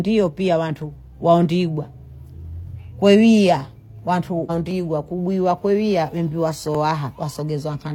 ukwendiyo pia wantu waondigwa kwebhia wantu waondigwa kuguiwa kwendia wembia soaha wasogeza nka